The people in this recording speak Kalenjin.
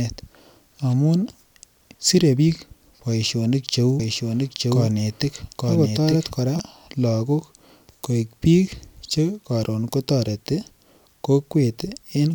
amun sure biik boisionik che uu konetik ak kotoret koraa logok koik biik che koron ko toreti kokwet en